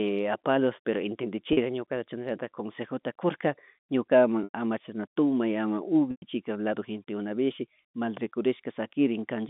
a palos pero entendichirka ñukacha chasnallatak consejoto kurka yukaman ama chashna tumay ama ubiay chi chay cay lado gentepishi mal rikurishka sakirin